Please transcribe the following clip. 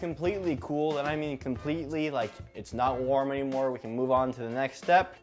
completely cooled, and I mean completely, like it's not warm anymore, we can move on to the next step.